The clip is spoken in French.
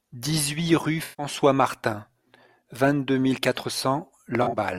dix-huit rue Francois Martin, vingt-deux mille quatre cents Lamballe